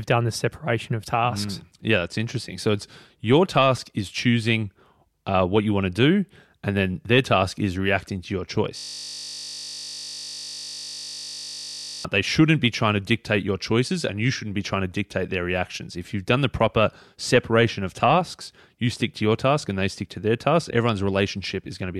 done the separation of tasks. Mm. Yeah, that's interesting. So it's your task is choosing uh, what you want to do, and then their task is reacting to your choice. They shouldn't be trying to dictate your choices, and you shouldn't be trying to dictate their reactions. If you've done the proper separation of tasks, you stick to your task and they stick to their task. Everyone's relationship is going to be